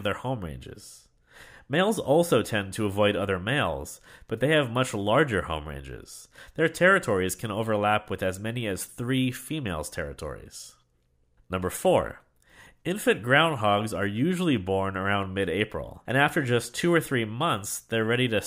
their home ranges. Males also tend to avoid other males, but they have much larger home ranges. Their territories can overlap with as many as three females' territories. Number 4. Infant groundhogs are usually born around mid April, and after just two or three months, they're ready to